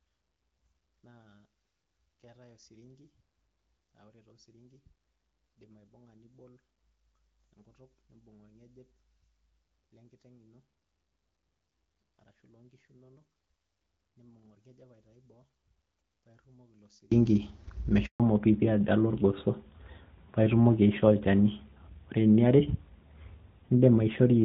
naa keetai osiringi aa ore taa osiringi, indim aibung'aa nibol enkutuk nimbung' olng'ejep lenkiteng' ino arashu loonkishu inonok, nimbung' olng'ejep aitayu boo paa irrumoki ilo siringi meshom piipi ajo alo ilgoso paa itumoki aishoo olchani. Ore eniare indim aishorie,